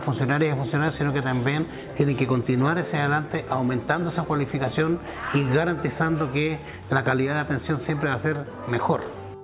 funcionarias y funcionarios, sino que también tienen que continuar hacia adelante aumentando esa cualificación y garantizando que la calidad de la atención siempre va a ser mejor.